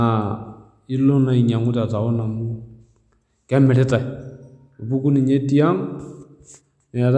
naa ilo naa ainyang'u te taun amu kemiritai. Ipuku ninye tiang', neatai